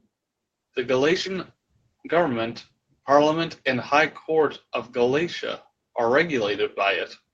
The Galician Government, Parliament and High Court of Galicia are regulated by it.